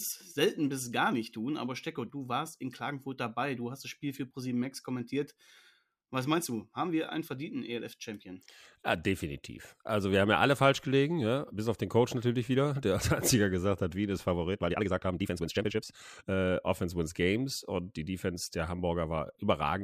sonst selten bis gar nicht tun. Aber Stecko, du warst in Klagenfurt dabei. Du hast das Spiel für ProSieben Max kommentiert. Was meinst du? Haben wir einen verdienten ELF-Champion? Ja, definitiv. Also wir haben ja alle falsch gelegen, ja? bis auf den Coach natürlich wieder, der als einziger gesagt hat, Wien ist Favorit, weil wir alle gesagt haben, Defense wins Championships, äh, Offense wins Games und die Defense der Hamburger war überragend